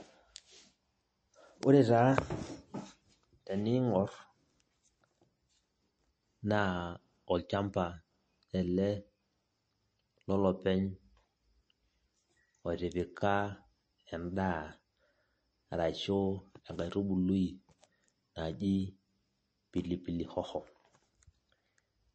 Ore taa teniing'or naa olchamba ele lolopeny otipika endaa, arashu enkaitubului naji pilipili hoho.